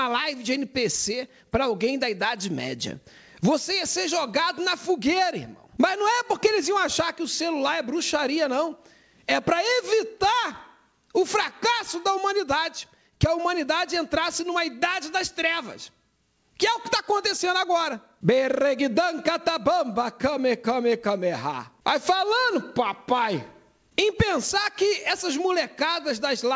live de NPC para alguém da Idade Média. Você ia ser jogado na fogueira, irmão. Mas não é porque eles iam achar que o celular é bruxaria, não. É para evitar o fracasso da humanidade, que a humanidade entrasse numa idade das trevas, que é o que está acontecendo agora. Berregdan catabamba kame kame kameha. Aí falando, papai, em pensar que essas molecadas das